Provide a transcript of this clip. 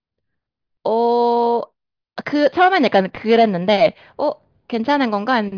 어, 그, 처음엔 약간 그랬는데, 어, 괜찮은 건가 했는데,